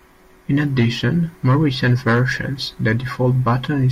In addition, more recent versions, the default button is